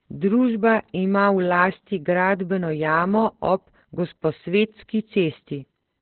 Družba ima v lasti gradbeno jamo ob Gosposvetski cesti.